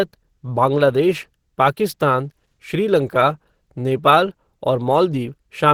बांग्लादेश, पाकिस्तान, श्रीलंका, नेपाल और मालदीव